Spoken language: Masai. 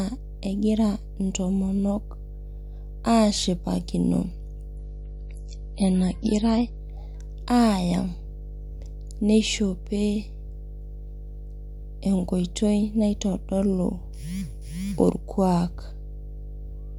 negira intomonok aashipakino enagirai ayama neishope tenkoitoi naitodolu orkuak.